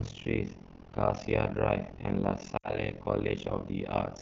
Streets Cassia Drive and Lasalle College of the Arts